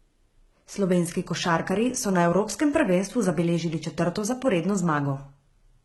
Slovenski košarkarji so na evropskem prvenstvu zabeležili četrto zaporedno zmago.